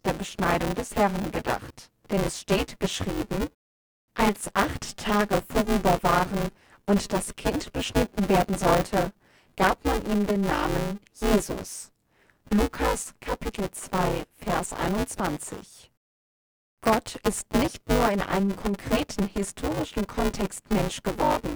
der Beschneidung des Herrn gedacht. Denn es steht geschrieben, als acht Tage vorüber waren und das Kind beschnitten werden sollte, gab man ihm den Namen Jesus. Lukas Kapitel 2, Vers 21. Gott ist nicht nur in einem konkreten historischen Kontext Mensch geworden,